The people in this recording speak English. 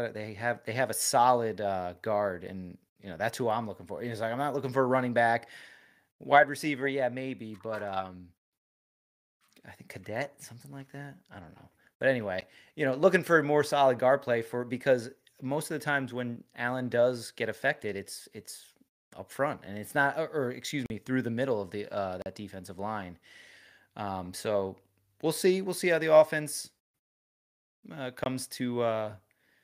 they have they have a solid uh guard and you know that's who I'm looking for it's like I'm not looking for a running back wide receiver yeah maybe but um I think cadet, something like that. I don't know. But anyway, you know, looking for more solid guard play for because most of the times when Allen does get affected, it's it's up front and it's not or, or excuse me, through the middle of the uh, that defensive line. Um, so we'll see. We'll see how the offense uh, comes to uh,